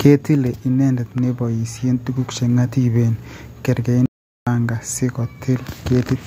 ketilei:- ineendet ne kiboisyee tuguuk che ng'atiben, kergeindap paga si kotil ketit.